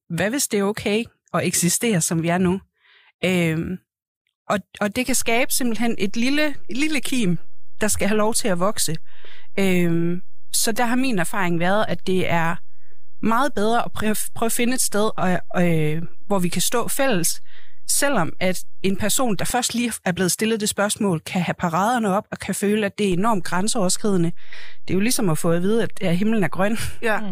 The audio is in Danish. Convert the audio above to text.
Hvad hvis det er okay at eksistere, som vi er nu? Øhm, og, og det kan skabe simpelthen et lille, et lille kim, der skal have lov til at vokse. Øhm, så der har min erfaring været, at det er meget bedre at prøve, prøve at finde et sted, og, og, øh, hvor vi kan stå fælles, selvom at en person, der først lige er blevet stillet det spørgsmål, kan have paraderne op og kan føle, at det er enormt grænseoverskridende. Det er jo ligesom at få at vide, at himlen er grøn. Ja. Mm.